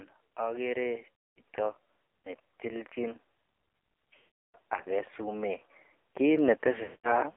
agere chito ne tilchin age sumek. Kit neteseta